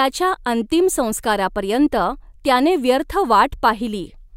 त्याच्या अंतिम संस्कारापर्यंत त्याने व्यर्थ वाट पाहिली.